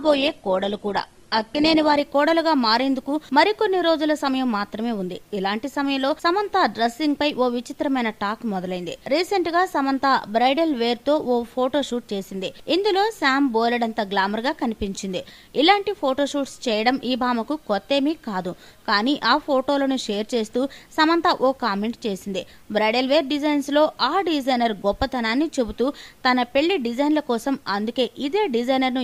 కాబోయే కోడలు కూడా అక్కినేని వారి కోడలుగా మారేందుకు మరికొన్ని రోజుల సమయం మాత్రమే ఉంది ఇలాంటి సమయంలో సమంత డ్రెస్సింగ్ పై ఓ విచిత్రమైన టాక్ మొదలైంది రీసెంట్ గా సమంత బ్రైడల్ వేర్ తో ఓ ఫోటో షూట్ చేసింది ఇందులో శామ్ బోలెడంత గ్లామర్ గా కనిపించింది ఇలాంటి ఫోటో షూట్స్ చేయడం ఈ భామకు కొత్తేమీ కాదు కానీ ఆ ఫోటోలను షేర్ చేస్తూ సమంత ఓ కామెంట్ చేసింది బ్రైడల్ వేర్ డిజైన్స్లో ఆ డిజైనర్ గొప్పతనాన్ని చెబుతూ తన పెళ్లి డిజైన్ల కోసం అందుకే ఇదే డిజైనర్ను